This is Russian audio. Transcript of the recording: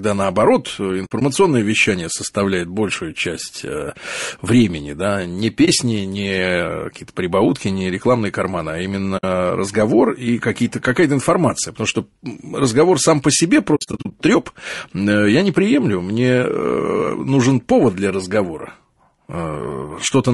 наоборот информационное вещание составляет большую часть э, времени, да, не песни, не какие-то прибаутки, не рекламные карманы, а именно разговор и какие-то, какая-то информация, потому что разговор сам по себе просто тут треп, э, я не приемлю, мне э, нужен повод для разговора. Э, что-то